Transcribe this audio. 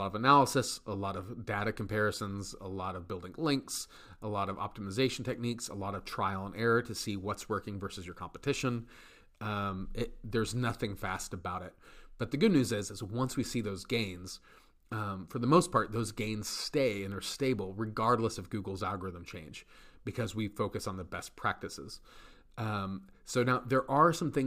lot of analysis, a lot of data comparisons, a lot of building links, a lot of optimization techniques, a lot of trial and error to see what's working versus your competition. Um, it, there's nothing fast about it. But the good news is, is once we see those gains, um, for the most part, those gains stay and are stable regardless of Google's algorithm change, because we focus on the best practices. Um, so now there are some things